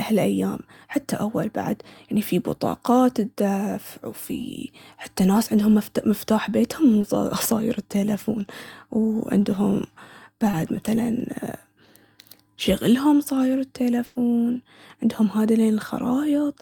هالأيام، حتى أول بعد. يعني فيه بطاقات الدفع، وفيه- حتى ناس عندهم مفت- مفتاح بيتهم صا- صاير في التيلفون. وعندم بعد مثلاً شغلهم صاير التيلفون، عندهم هاديلين الخرايط،